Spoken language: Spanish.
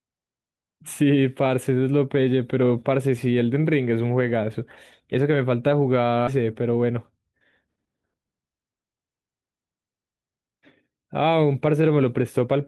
Sí, parce, eso es lo pelle, pero parce, sí, Elden Ring es un juegazo. Eso que me falta jugar DLC, pero bueno. Ah, un parcero me lo prestó para el